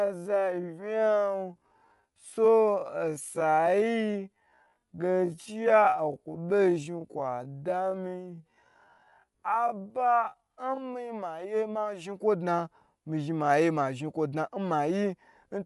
a za yi vnaya, so in sayiyi bozhi kwa dami aba inmizhin ma ye ma zhikwo dna, mizhi ma ye mazhi kwo dana in ma yi